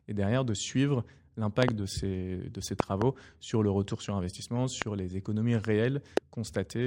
et derrière de suivre l'impact de ces, travaux sur le retour sur investissement, sur les économies réelles constatées